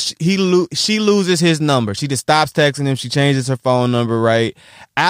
he lo- she loses his number she just stops texting him she changes her phone number right out